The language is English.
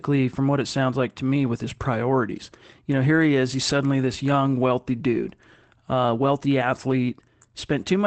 from what it sounds like to me, with his priorities. You know, here he is, he's suddenly this young, wealthy dude, uh, wealthy athlete, spent too